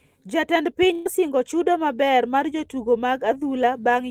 Jatend piny osingo chudo maber mar jotugo mag adhula bang